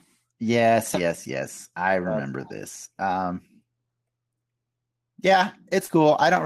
Yes, yes, yes. I remember this. Um yeah, it's cool. I don't